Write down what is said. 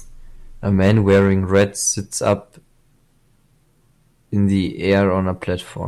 A man wearing red sits up in the air on a platform.